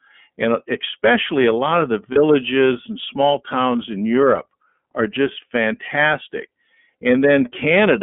and uh, especially a lot of the villages and small towns in Europe are just fantastic. And then Canada,